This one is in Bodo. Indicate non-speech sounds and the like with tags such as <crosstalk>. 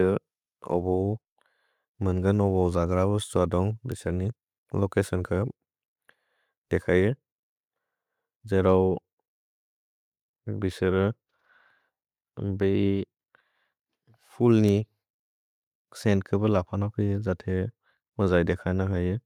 ओबो मन्गन्, ओबो जग्र। <hesitation> ओबो स्तुअ दोन्ग् बिसे नि लोकेसन् क देखै। <hesitation> जेरौ बिसेरे <hesitation> बै <hesitation> फुल् नि <hesitation> क्सेन् के ब लपन। <hesitation> कि जते मजै देखै न है।